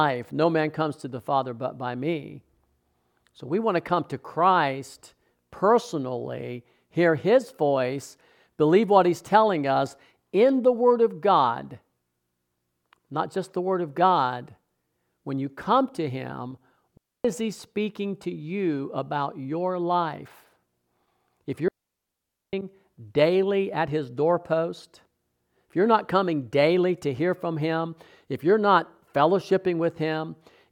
life. No man comes to the Father but by me. So we want to come to Christ personally, hear his voice, believe what he's telling us in the Word of God. Not just the Word of God. When you come to him, is he speaking to you about your life? if you're daily at his doorpost, if you're not coming daily to hear from him, if you're not fellowshipping with him,